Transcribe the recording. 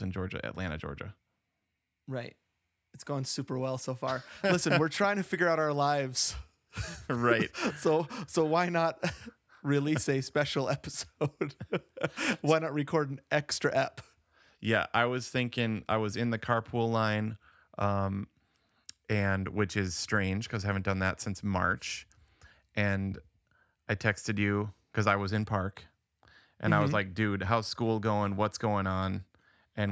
Georgia, Atlanta, Georgia. Right. It's going super well so far. Listen, we're trying to figure out our lives. right. so so why not release a special episode. Why not record an extra ep? Yeah, I was thinking I was in the carpool line, um, and which is strange because I haven't done that since March. And I texted you because I was in park, and mm-hmm. I was mm-hmm. like, "Dude, how's school going? What's going on?" And